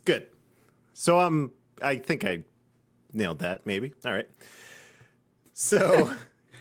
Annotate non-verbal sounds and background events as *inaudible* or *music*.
Good. So um, I think I nailed that. Maybe. All right. So, *laughs*